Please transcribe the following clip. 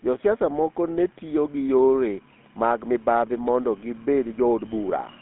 Josiasa moko ne tiyo gi yore mag mibadhi mondo gibedo jood bura.